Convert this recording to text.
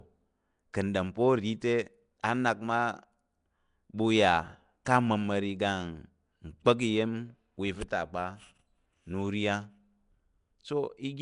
ka̱ ɗom ma pa̱ ô ri te, a nak mma ɓu yà ká̱ amamari ga nkpa̱k iya̱m wa i va̱ta kpa na u ri á. So iga